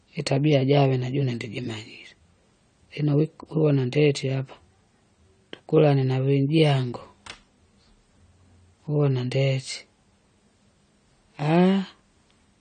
itabia jave najune ndijimanyire. Lino wiku- uvona ndeti apa. ndukulane nawijangu, uvona ndeti, aaha!